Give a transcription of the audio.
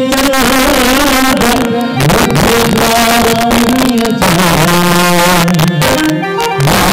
चंड मूंखे पार पीअ जा